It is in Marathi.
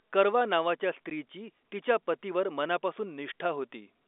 करवा नावाच्या स्त्रीची तिच्या पतीवर मनापासून निष्ठा होती.